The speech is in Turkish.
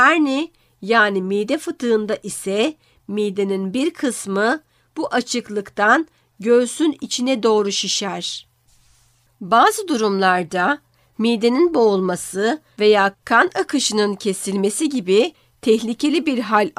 herni yani mide fıtığında ise midenin bir kısmı bu açıklıktan göğsün içine doğru şişer. Bazı durumlarda midenin boğulması veya kan akışının kesilmesi gibi tehlikeli bir hal